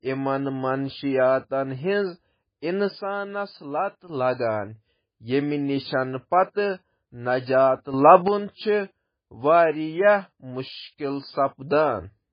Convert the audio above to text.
چھ بہترین اختیار۔